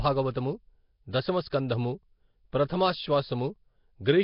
భాగవతము దశమ స్కంధము ప్రథమాశ్వాసము